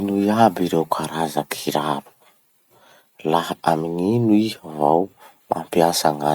Iazy iaby ireo karaza kiraro? laha amy gn'ino iha vao mampiasa gn'azy